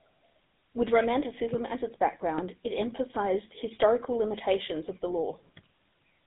With Romanticism as its background, it emphasized the historical limitations of the law.